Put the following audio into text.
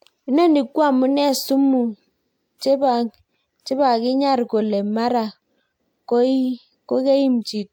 Noni kwan munen sumu chepanginganyr kole mara kogeim jito